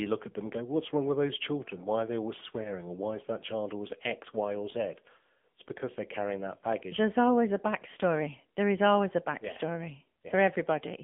you look at them and go, "What's wrong with those children? Why are they always swearing? Or why is that child always X, Y, or Z?" It's because they're carrying that baggage. There's always a backstory. There is always a backstory yeah. for yeah. everybody.